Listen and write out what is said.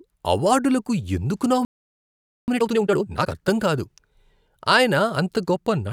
అవార్డులకు ఎందుకు నామినేట్ అవుతూనే ఉంటాడో నాకు అర్థం కాదు. ఆయన అంత గొప్ప